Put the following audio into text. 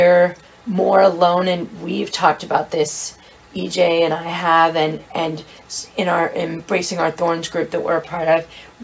we're more alone, and we've talked about this, EJ and I have, and and in our embracing our thorns group that we're a part of,